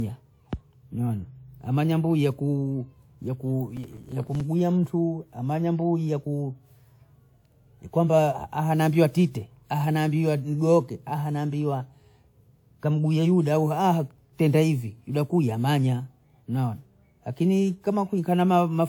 umeona, amanya mbui yaku yakumgulia mtu, amanya mbui yaku kwamba haana mbia tite, haana mbia gugoke, haana mbia kamgwie yuda au twende hivi, yuda kuya amanya naona, akini kama kulika na